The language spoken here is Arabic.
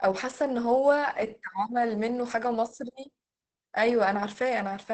او حاسه ان هو اتعمل منه حاجه مصري ايوه انا عارفاه انا عارفاه